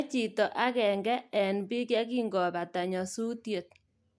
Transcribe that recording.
chito agenge eng biik ye kingobata nyasutiet